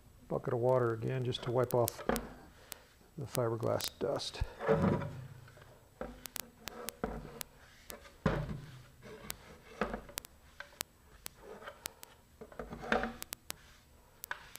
Bucket of water again just to wipe off the fiberglass dust.